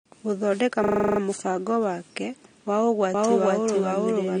gũthondeka mũbango wake wa ũrũgamĩrĩri wa ũgwati wa